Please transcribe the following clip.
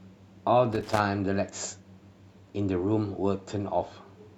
all the time the lights in the room were turned off